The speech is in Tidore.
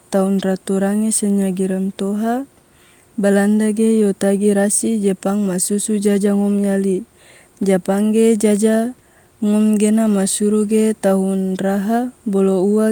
taun ratu range se nyagi ramtoha, balanda ge yo tagi rasi japang masusu jaja ngom yali, japang ge jaja ngom gena masuru ge tahun raha bolo u